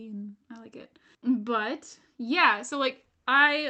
and I like it. But yeah, so like I